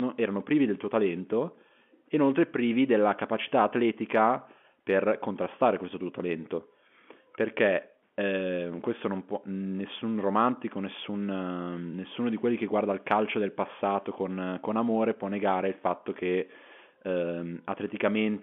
no, erano privi del tuo talento e inoltre privi della capacità atletica per contrastare questo tuo talento. Perché eh, questo non può, nessun romantico, nessun, ehm, nessuno di quelli che guarda il calcio del passato con, con amore può negare il fatto che eh, atleticamente